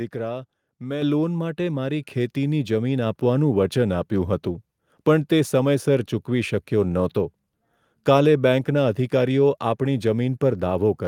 દીકરા, મેં લોન માટે મારી ખેતીની જમીન આપવાનું વચન આપ્યું હતું પણ તે સમયસર ચૂકવી શક્યો નહોતી. કાલે બેંકના અધિકારીઓ આપણી જમીન પર દાવો